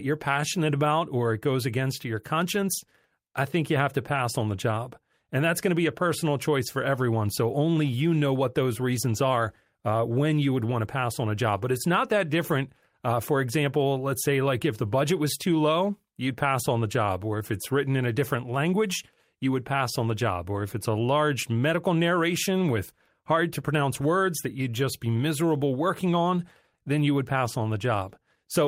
you're passionate about or it goes against your conscience, I think you have to pass on the job. And that's going to be a personal choice for everyone. So only you know what those reasons are uh, when you would want to pass on a job. But it's not that different. Uh, for example, let's say like if the budget was too low, you'd pass on the job, or if it's written in a different language, you would pass on the job, or if it's a large medical narration with hard to pronounce words that you'd just be miserable working on, then you would pass on the job. So